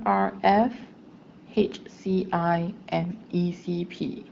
R F H C I and E C P